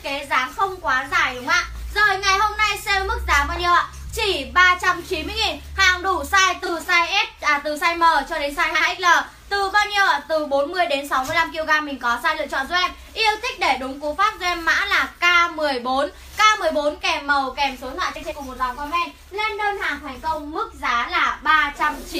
kế dáng không quá dài đúng không ạ Rồi ngày hôm nay sale mức giá bao nhiêu ạ chỉ 390 000 hàng đủ size từ size S à từ size M cho đến size 2XL từ bao nhiêu ạ? Từ 40 đến 65 kg mình có size lựa chọn cho em. Yêu thích để đúng cú pháp cho em mã là K14. K14 kèm màu kèm số điện thoại trên cùng một dòng comment. Lên đơn hàng thành công mức giá là 390